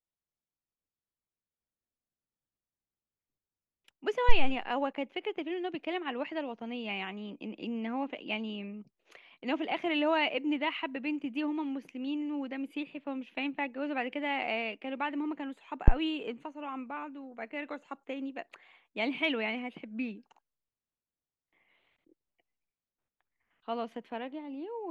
بصي هو يعني هو كانت فكره الفيلم ان هو بيتكلم على الوحده الوطنيه يعني ان, إن هو ف... يعني ان هو في الاخر اللي هو ابن ده حب بنت دي وهما مسلمين وده مسيحي فمش هينفع يتجوزوا بعد كده آه، كانوا بعد ما هما كانوا صحاب قوي انفصلوا عن بعض وبعد كده رجعوا صحاب تاني بقى يعني حلو يعني هتحبيه خلاص هتفرجي عليه